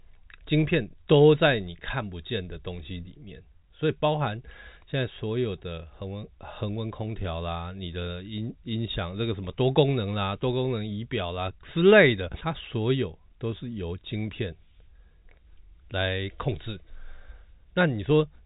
晶片都在你看不见的东西里面，所以包含现在所有的恒温恒温空调啦，你的音音响这个什么多功能啦，多功能仪表啦之类的，它所有都是由晶片来控制。那你说